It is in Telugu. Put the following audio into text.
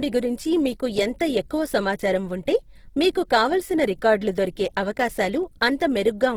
గురించి మీకు ఎంత ఎక్కువ సమాచారం ఉంటే, మీకు కావలసిన రికార్డ్లు దొరికే అవకాశాలు అంత మెరుగ్గా